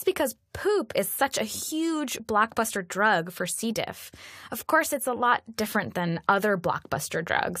because poop is such a huge blockbuster drug for C. diff. Of course, it's a lot different than other blockbuster drugs,